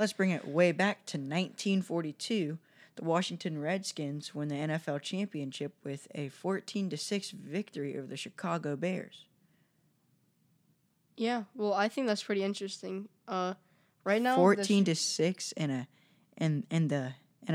let's bring it way back to 1942, the Washington Redskins won the NFL championship with a 14 to 6 victory over the Chicago Bears. Yeah, well, I think that's pretty interesting. Uh, Right now, fourteen to six in a in in the